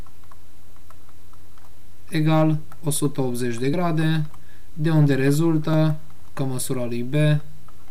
egal 180 de grade de unde rezultă că măsura lui B